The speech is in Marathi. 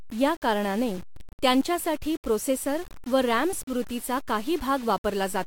या कारणाने त्यांच्यासाठी प्रोसेसर व रॅम स्मृती चा काही भाग वापरला